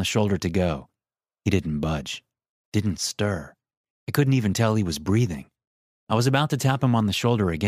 the shoulder to go. He didn't budge, didn't stir. I couldn't even tell he was breathing. I was about to tap him on the shoulder